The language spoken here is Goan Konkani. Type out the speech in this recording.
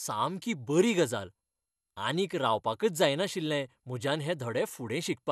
सामकी बरी गजाल! आनीक रावपाकच जायनाशिल्लें म्हज्यान हें धडे फुडें शिकपाक.